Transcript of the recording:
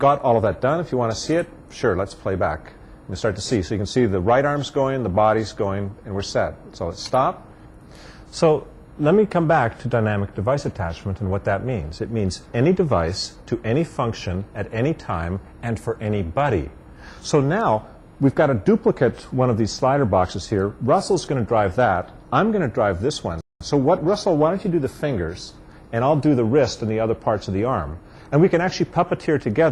got all of that done. If you want to see it, sure, let's play back we start to see. So you can see the right arm's going, the body's going, and we're set. So let's stop. So let me come back to dynamic device attachment and what that means. It means any device to any function at any time and for anybody. So now we've got a duplicate one of these slider boxes here. Russell's going to drive that. I'm going to drive this one. So what, Russell, why don't you do the fingers, and I'll do the wrist and the other parts of the arm and we can actually puppeteer together.